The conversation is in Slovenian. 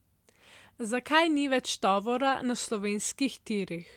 Zakaj ni več tovora na slovenskih tirih?